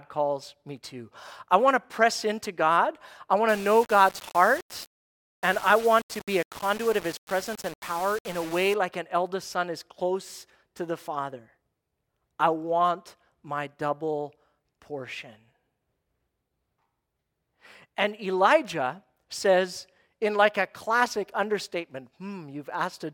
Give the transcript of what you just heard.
calls me to. I want to press into God, I want to know God's heart. And I want to be a conduit of his presence and power in a way like an eldest son is close to the father. I want my double portion. And Elijah says, in like a classic understatement, hmm, you've asked a